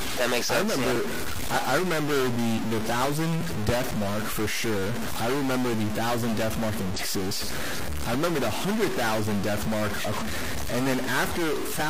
that makes sense. I remember, yeah. I, I remember the the thousand death mark for sure. I remember the thousand death mark in Texas. I remember the hundred thousand death mark across and then after